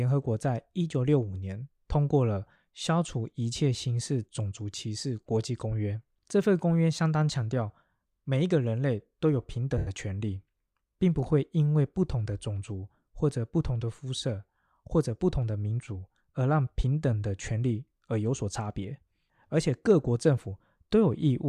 合国在一九六五年通过了《消除一切形式种族歧视国际公约》。这份公约相当强调，每一个人类都有平等的权利，并不会因为不同的种族或者不同的肤色或者不同的民族而让平等的权利而有所差别。而且各国政府都有义